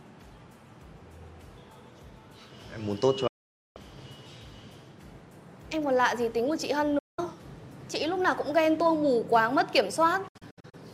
Em muốn tốt cho Em còn lạ gì tính của chị Hân nữa Chị lúc nào cũng ghen tuông mù quáng mất kiểm soát